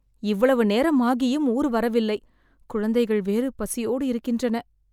இவ்வளவு நேரம் ஆகியும் ஊர் வரவில்லை.. குழந்தைகள் வேறு பசியோடு இருக்கின்றன